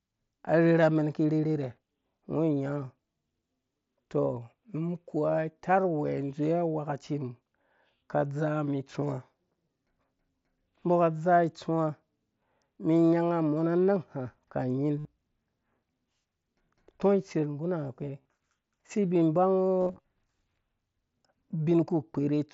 arherhamɛn iki irherhev re ungo inyaɔ tɔ umum kuwa it arwɛɛ indzowe awakacin ka adzaa umum itsuw umbɔ aka adzaa itsuwaumum inyanga umɔna anang ha ukanying itɔ itsɛr ngguna ake isi ibvui inbangu ubin uku ukpere